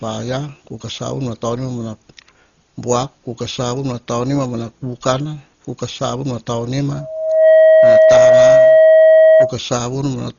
paia, kuka savun mana taonima mana paia, kuka savun mana taonima mana buak, kuka savun mana taonima mana kukana, kuka savun mana